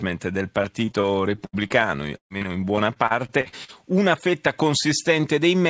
del partito repubblicano, almeno in buona parte, una fetta consistente dei